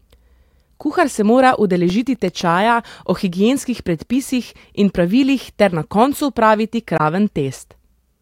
Kuhar se mora udeležiti tečaja o higienskih predpisih in pravilih ter na koncu opraviti enostaven test.